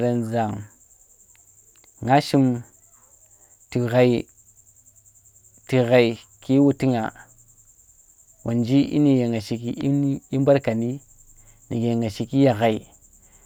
zuran za, nga shim tu ghai tu ghai ki wuti nga, wunji dyi mu nga shiki, dyi mbarkandi nuge nga shiki ye ghari.